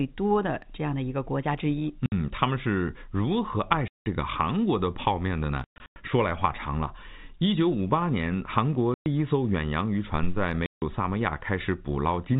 多的这样的一个国家之一。嗯，他们是如何爱这个韩国的泡面的呢？说来话长了。一九五八年，韩国第一艘远洋渔船在美属萨摩亚开始捕捞金